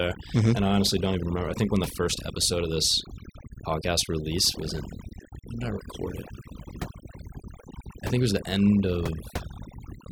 there, mm-hmm. and I honestly don't even remember. I think when the first episode of this podcast released was in when did I record it? I think it was the end of